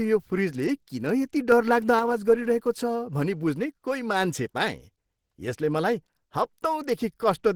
यो फ्रिजले किन यति डरलाग्दो आवाज गरिरहेको छ भनी बुझ्ने कोही मान्छे पाएँ! यसले मलाई हप्तौँदेखि कष्ट